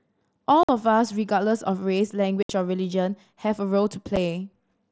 all of us regardless of race language or religion have a role to play